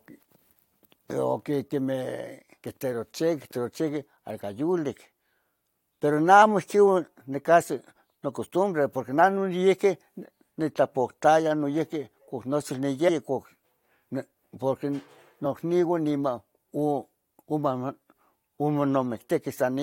oque quitelohchequi, quitelohchequi, aca yulic. Pero nah amo nichiua nicasi nocotumbre porque nah noniyihqui nitlapoctaya oc nosel niyeyecoc, porque nocniuan nima amamah omonomictihqueh san